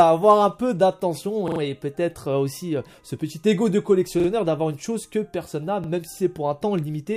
avoir un peu d'attention et peut-être euh, aussi euh, ce petit ego de collectionneur d'avoir une chose que personne n'a, même si c'est pour un temps limité